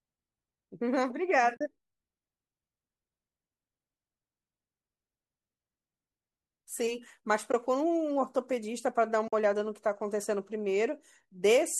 Obrigada. Sim, mas procura um ortopedista para dar uma olhada no que está acontecendo primeiro, dê